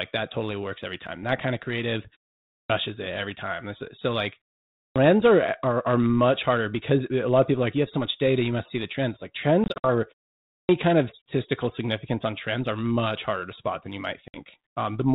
like that totally works every time. That kind of creative crushes it every time. So like trends are, are are much harder because a lot of people are like you have so much data, you must see the trends. Like trends are any kind of statistical significance on trends are much harder to spot than you might think. Um, the